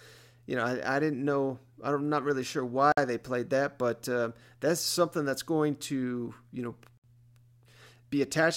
you know, I, I didn't know. I'm not really sure why they played that, but uh, that's something that's going to, you know, be attached